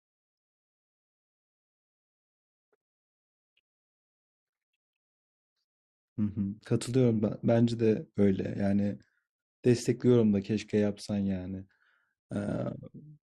Hı hı. Katılıyorum ben. Bence de öyle. Yani destekliyorum da keşke yapsan yani. Eee,